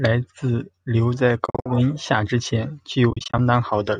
来自于硫在高温下之前，具有相当好的